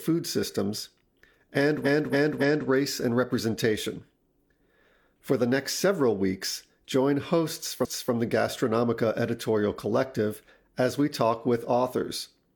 food systems, and race and representation. For the next several weeks, join hosts from the Gastronomica editorial collective as we talk with authors.